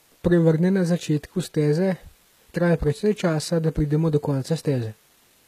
prevrne na začetku steze, traja precej časa, da pridemo do konca steze.